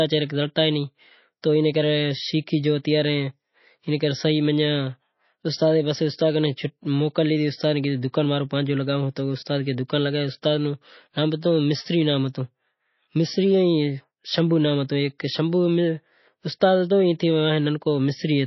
چا رے زڑتا ئی نتھی شیکھے گیو استاد پسے موکل ملی، کہیو دکان پانجو لگاواں، استاد کیدہو دکان لگائو۔ استاد نو نام ہتو مصری مصری ائیں شمبھو نام ہتو